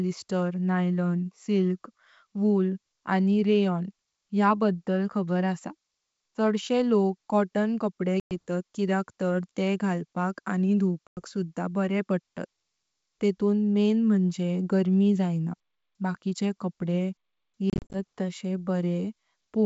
Polyester, nylon, silk, wool, rayon या बद्दल खबर असा। चडशे लोक कॉटन कपडे घेतात किद्याक तार ते घालपाक धुवपाक सुधा बरे पडतात। तेतून मैन म्हणजे गर्मी जायना। बकीचे कपडे येतात तशे बरे